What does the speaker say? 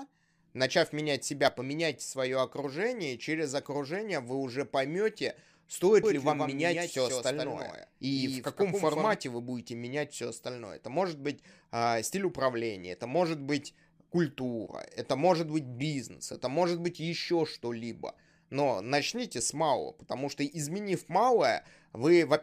начав менять себя, поменяйте свое окружение, и через окружение вы уже поймете, стоит ли вам менять все остальное и в каком формате вы будете менять все остальное. Это может быть э, стиль управления, это может быть культура, это может быть бизнес, это может быть еще что-либо. Но начните с малого, потому что изменив малое, вы,